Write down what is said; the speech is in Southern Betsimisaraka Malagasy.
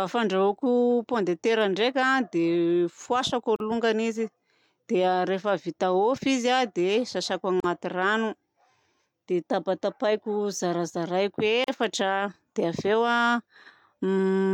fandrahoako pomme de terre ndraika dia fôhasako alôngany izy. Dia rehefa vita hôfy dia sasàko anaty rano dia tapatahiko zarazaraiko efatra a. Dia avy eo a